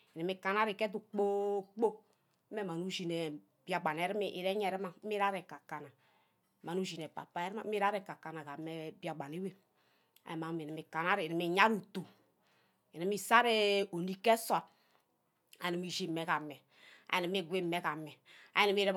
idimi kana ari ke kana kpor-kpork mmeh mang ushineh biakpan ewe geyeh ruma ke ekakana gameh enwe ari gumeh ikana igumi iyeah ari ufu, igimi saghari igid gee nsort ari gumeh ishi geh amah, ari guma irem